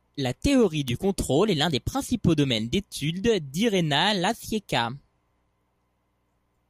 La théorie du contrôle est l'un des principaux domaines d'étude d'Irena Lasiecka.